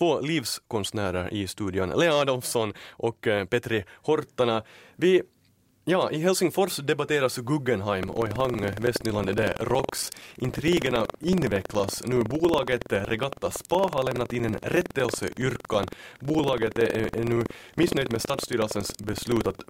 två livskonstnärer i studion, Lea Adolfsson och eh, Petri Hortana. Vi, ja, I Helsingfors debatteras Guggenheim och i Hang, Västnyland, är det ROX. Intrigerna invecklas nu. Bolaget Regatta Spa har lämnat in en rättelseyrkan. Bolaget är, är nu missnöjt med Stadsstyrelsens beslut att